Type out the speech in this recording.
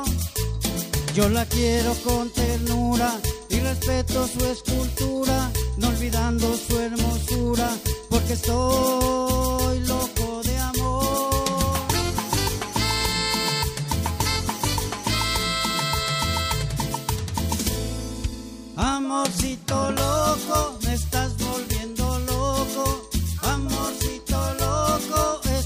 Yo la quiero con ternura y respeto su escultura, no olvidando su hermosura, porque soy.